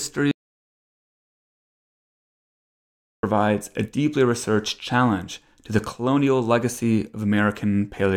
history provides a deeply researched challenge to the colonial legacy of American